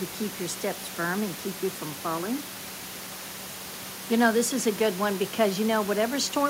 to keep your steps firm and keep you from falling? You know, this is a good one because you know, whatever storm